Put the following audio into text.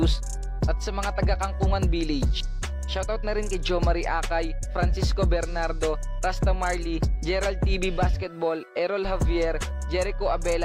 Jesus, at sa mga taga-Kangkungan Village. Shoutout na rin kay Jo Marie Akay, Francisco Bernardo, Rasta Marley, Gerald TV Basketball, Errol Javier, Jericho Abela,